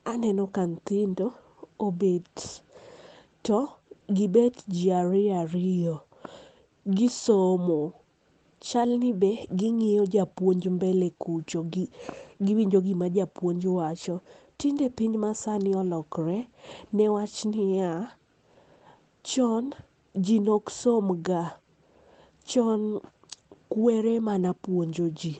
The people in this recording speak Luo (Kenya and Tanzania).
aneno ka nyithindo obet to gi bet ji ariyo ariyo gi somo chal ni be gi ng'iyo japuonj mbele kucho gi winjo gi ma japuonj wacho. Tinde piny ma saa ni olokre ne wach ni ya, chon ji ne ok som ga chon kwere emane puonjo ji